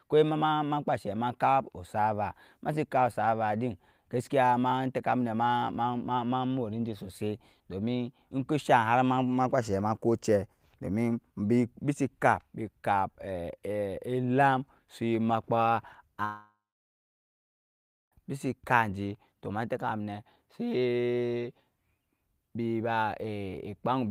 kwai ma kpashɛ makap osava masi kap sava din gaskiya ma tɛkamun ma morɛjɛ sosɔɔ domin enkɛ shan ma kɔcɛ domin bisi kap bi kap elam si makpa isi kap jɛ ma tɛkamu sai biba